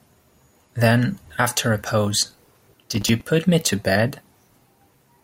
Then, after a pause: "Did you put me to bed?"